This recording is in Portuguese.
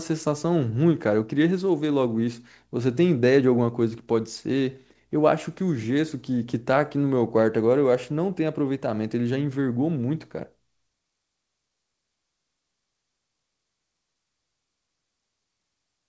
sensação ruim, cara. Eu queria resolver logo isso. Você tem ideia de alguma coisa que pode ser? Eu acho que o gesso que, que tá aqui no meu quarto agora, eu acho que não tem aproveitamento. Ele já envergou muito, cara.